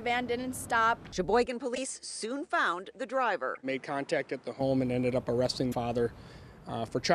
van didn't stop. Sheboygan police soon found the driver. Made contact at the home and ended up arresting father uh, for child